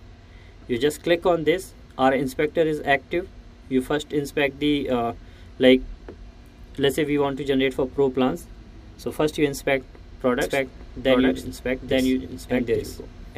you just click on this our inspector is active you first inspect the uh, like let's say we want to generate for pro plans so first you inspect products then you inspect this and there you go